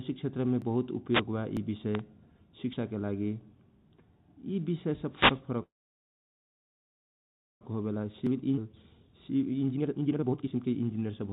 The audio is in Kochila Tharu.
शैक्षिक बहुत उपयोग बा यी विषय शिक्षाके लागि । यि विषयसब फरक फरक होवेला सिमिल इन इनाजिरि सबने बहुत किसिमके इन्जिनियर सब